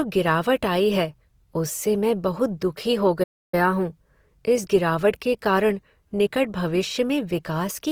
गिरावट आई है, उससे मैं बहुत दुखी हो गया हूँ। इस गिरावट के कारण निकट भविष्य में विकास की